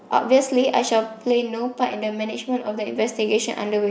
obviously I shall play no part in the management of the investigation under way he